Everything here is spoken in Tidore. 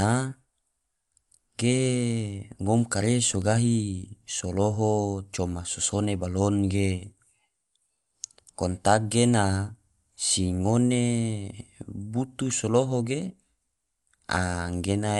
ge ngom kare so gahi so loho coma so sone balon ge, kontak gena si ngone butu so loho ge anggena